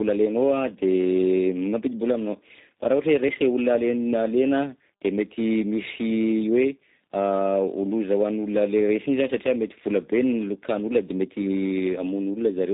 olona alenao de mampidi-bola aminao, fa raha ohatra hoe resy le olona le nalena de mety misy hoe ho loza ho an'olona le resy igny satria mety volabe nilokan'olona de mety hamono olona zareo